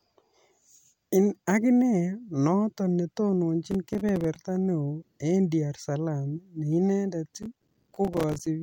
Aginee nnoton netononchin kebeberta neo en Dar es salaam ne inendet kokosibindet��.